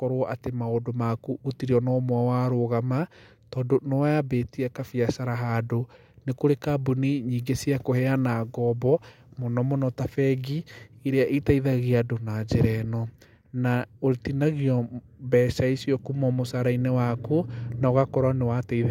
atĩ maũndũ makũ gũtirĩ ona ũmwe warũgama tondũ nĩwambĩtie kabiacara handũ. Nĩkũrĩ kambũni nyingĩ cia kũheana ngombo, mũnomũno ta bengi, irĩa iteithagia andũ na njĩra ĩno. Na ũtinagio mbeca icio kũma mũcara-inĩ waku na ũgakorwo nĩwateithĩka